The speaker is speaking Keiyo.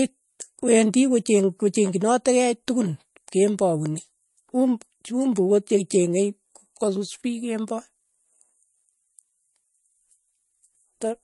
it wendi kocheng- kochengchikonetei tukun kembouni, um- umbu kochechengei kosuspiik kemboi, ta